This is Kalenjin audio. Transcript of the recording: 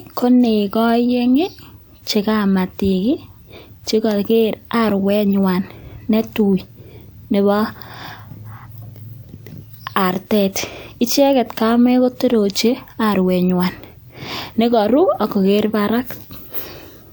ko negoo aeng che kamatik che kaker arwet ngwai netui nebo artet ,icheget kamet kotoroche arwengwai ne karu ak koker barak